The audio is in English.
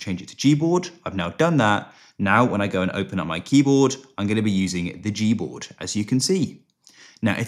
change it to Gboard. I've now done that. Now, when I go and open up my keyboard, I'm gonna be using the Gboard, as you can see. Now, if